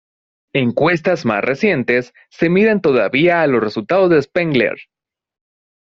Encuestas más recientes se miran todavía a los resultados de Spengler.